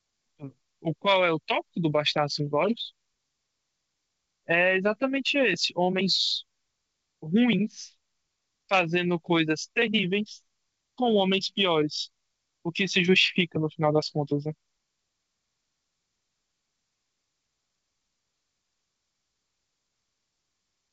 O qual é o tópico do Bastardos Inglórios? É exatamente esse. Homens ruins fazendo coisas terríveis com homens piores. O que se justifica no final das contas, né?